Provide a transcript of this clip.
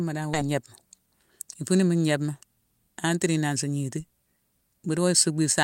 dan ikaye gnébma, i funume gnébma, antre inan si gniti, mu duwo isuckbu